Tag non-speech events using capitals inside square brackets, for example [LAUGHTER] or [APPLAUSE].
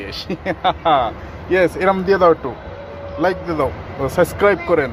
yes [LAUGHS] এরম দিয়ে দাও একটু লাইক দিয়ে দাও সাবস্ক্রাইব করেন